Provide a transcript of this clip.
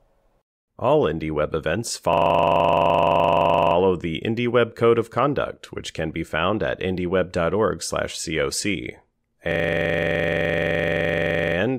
All IndieWeb events follow the IndieWeb Code of Conduct, which can be found at indieweb.org/coc. And